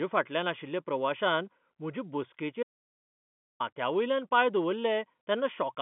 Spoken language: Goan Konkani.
फाटल्यान आशिल्ल्या प्रवाशान म्हजे बसकेचेर माथ्यावयल्यान पांय दवरले तेन्ना शॉकाद